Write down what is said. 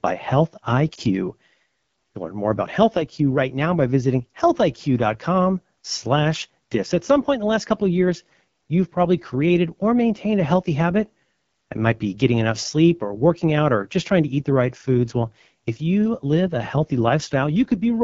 by Health IQ. You can learn more about Health IQ right now by visiting healthiq.com slash diffs. At some point in the last couple of years, you've probably created or maintained a healthy habit. It might be getting enough sleep or working out or just trying to eat the right foods. Well, if you live a healthy lifestyle, you could be